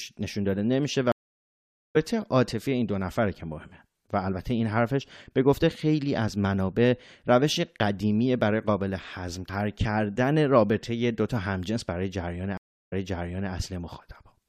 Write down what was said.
نشون داده نمیشه و رابطه عاطفی این دو نفره که مهمه و البته این حرفش به گفته خیلی از منابع روش قدیمی برای قابل حزمتر کردن رابطه دوتا همجنس برای جریان اصل مخاطب